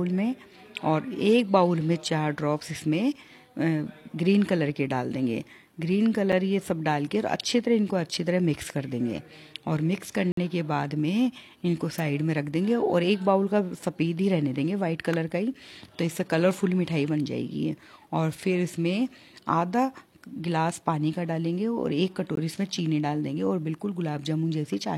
में और एक बाउल में चार ड्रॉप्स इसमें ग्रीन कलर के डाल देंगे ग्रीन कलर ये सब डाल के और अच्छी तरह इनको अच्छी तरह मिक्स कर देंगे और मिक्स करने के बाद में इनको साइड में रख देंगे और एक बाउल का सफ़ेद ही रहने देंगे वाइट कलर का ही तो इससे कलरफुल मिठाई बन जाएगी और फिर इसमें आधा गिलास पानी का डालेंगे और एक कटोरी इसमें चीनी डाल देंगे और बिल्कुल गुलाब जामुन जैसी